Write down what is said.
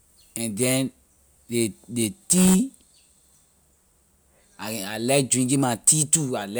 and then ley ley tea I can I like drinking my tea too I